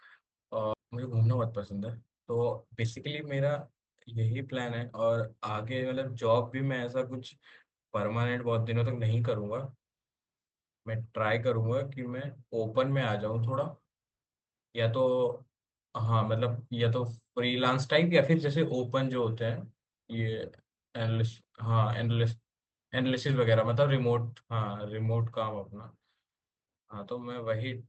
और मुझे घूमना बहुत पसंद है तो बेसिकली मेरा यही प्लान है और आगे मतलब जॉब भी मैं ऐसा कुछ परमानेंट बहुत दिनों तक नहीं करूँगा मैं ट्राई करूँगा कि मैं ओपन में आ जाऊँ थोड़ा या तो हाँ मतलब या तो फ्रीलांस टाइप या फिर जैसे ओपन जो होते हैं ये एनालिस्ट हाँ एनालिस्ट एनालिसिस वगैरह मतलब रिमोट हाँ रिमोट काम अपना हाँ तो मैं वही